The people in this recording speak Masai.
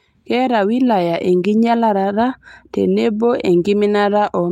Keeta wilaya enkinyialarata tenebo enkiminata oo